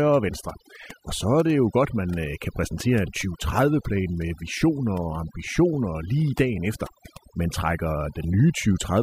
og venstre. Og så er det jo godt, man øh, kan præsentere en 2030-plan med visioner og ambitioner lige dagen efter. Men trækker den nye 2030-plan